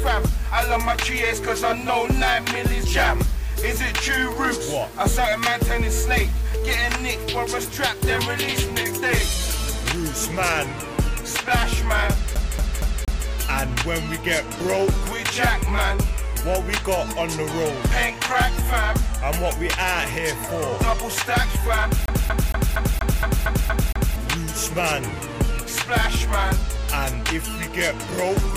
fam. I love my GAs cause I know 9 milli's jam. Is it true roots? What? I saw a man turning snake. Getting nicked for a strap, then release next day. Roots, man. Splash, man. And when we get broke, we jack, man. What we got on the road? Paint crack fam. And what we out here for? Double stack, fam. Loose man. Splash man. And if we get broke,